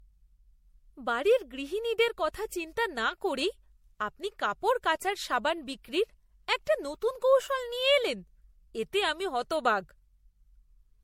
বাড়ির গৃহিণীদের কথা চিন্তা না করেই আপনি কাপড় কাচার সাবান বিক্রির একটা নতুন কৌশল নিয়ে এলেন, এতে আমি হতবাক!